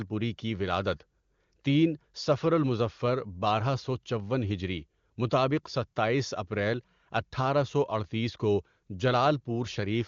جلالپوری کی ولادت تین صفر المظفر بارہ سو چوون ہجری مطابق ستایس اپریل اٹھارہ سو اڈتیس کو جلالپور شریف